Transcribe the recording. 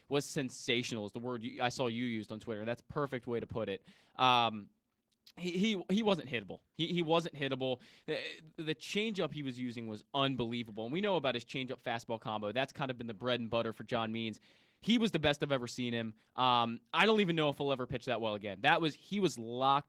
was sensational. Is the word you, I saw you used on Twitter? That's perfect way to put it. Um, he, he he wasn't hittable. He, he wasn't hittable. The, the changeup he was using was unbelievable, and we know about his changeup fastball combo. That's kind of been the bread and butter for John Means. He was the best I've ever seen him. Um, I don't even know if he'll ever pitch that well again. That was he was locked